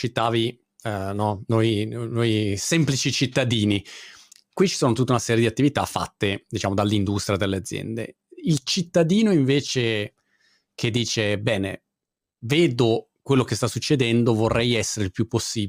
citavi eh, no, noi, noi semplici cittadini, qui ci sono tutta una serie di attività fatte, diciamo, dall'industria, dalle aziende. Il cittadino invece che dice, bene, vedo quello che sta succedendo, vorrei essere il più possibile